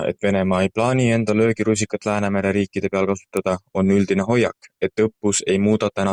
et Venemaa ei plaani enda löögirusikat Läänemere riikide peal kasutada, on üldine hoiak, et õppus ei muuda